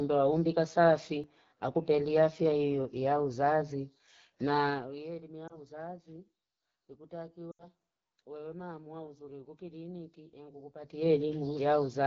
waumbika safi Wakupela yafia ya uzazi. Na uheri ya uzazi. Chikutakua, wewe maamuwa uzuri kukiliniki. Ngukupati uheri ya